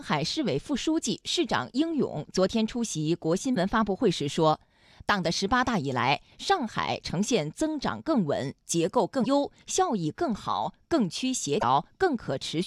海市委副书记、市长应勇昨天出席国新闻发布会时说：“党的十八大以来，上海呈现增长更稳、结构更优、效益更好、更趋协调、更可持